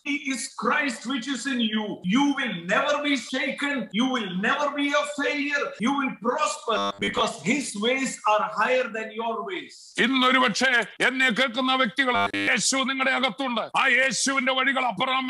He is Christ which is in you. You will never be shaken, you will never be a failure, you will prosper because His ways are higher than your ways. ഇന്നൊരു പക്ഷേ എന്നെ കേൾക്കുന്ന വ്യക്തികളെ യേശു നിങ്ങളുടെ അകത്തുണ്ട് ആ യേശുവിന്റെ വഴികൾ